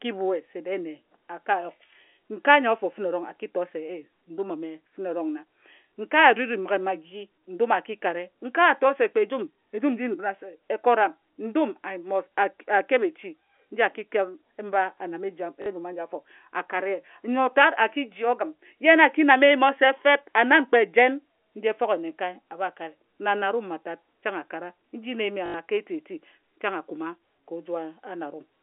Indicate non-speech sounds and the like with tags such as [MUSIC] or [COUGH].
ki bhue ye se dee nne a ka yuk. Nkae anyo fǝne erong a ki to se ndum ome nna. Nkae a ruri mmǝghe magi a ki kare, nkae a to se kpe ejum nji na se e kora m Ndum [UNINTELLIGIBLE] a must a keb echi nji a ki keb mba a nam epiri ejum aji afo a kare ye. Nne nyo tat a ki ji ogǝm ye na a ki nam eyim osep feep a nan kpe jen nji efoghe nnenkae a bha kare. Kǝn anarum mma tat chang a kara nji na e yim a anakae ma tat chang a kuma ka oju anarum.